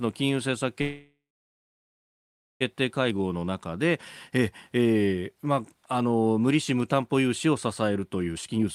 の金融政策決定会合の中で、え、えー、まああ、の無利子・無担保融資を支えるという資金融通